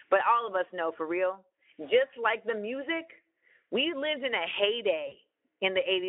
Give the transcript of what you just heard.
But all of us know for real, just like the music, we lived in a heyday in the 80s